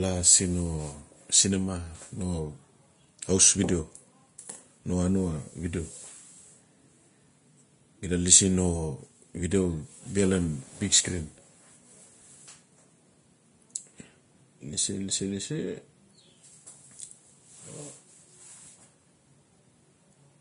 la siin no sinima no haus video no anua xidul xida lisi no video bia lan big scrin. Lisi-lisi-lisi o